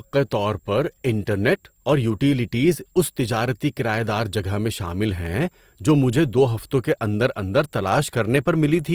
طور پر، انٹرنیٹ اور یوٹیلیٹیز اس تجارتی کرایہ دار جگہ میں شامل ہیں جو مجھے دو ہفتوں کے اندر اندر تلاش کرنے پر ملی